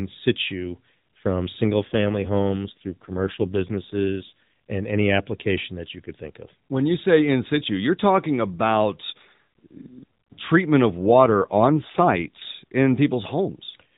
situ from single family homes through commercial businesses and any application that you could think of. When you say in situ, you're talking about treatment of water on site in people's homes.